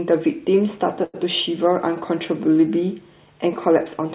the victim started to shiver uncontrollably and collapsed onto